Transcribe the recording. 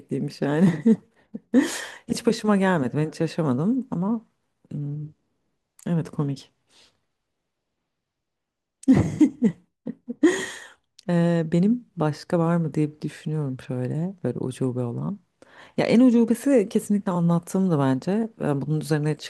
şekliymiş yani. Hiç başıma gelmedi. Ben hiç yaşamadım ama hmm, evet komik. E, benim başka var mı diye bir düşünüyorum şöyle böyle ucube olan. Ya en ucubesi kesinlikle anlattığımdı bence. Ben bunun üzerine